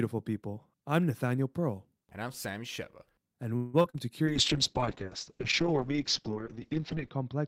beautiful people? I'm Nathaniel Pearl. And I'm Sammy Sheva. And welcome to Curious Chimps Podcast, a show where we explore the infinite